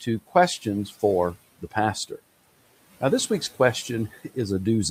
to questions for the pastor. Now, this week's question is a doozy.